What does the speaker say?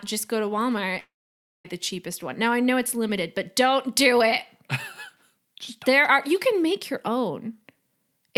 just go to Walmart the cheapest one. Now I know it's limited, but don't do it. don't. There are you can make your own.